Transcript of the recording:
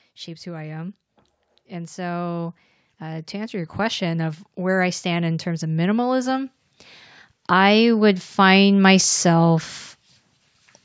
shapes who i am and so uh, to answer your question of where i stand in terms of minimalism i would find myself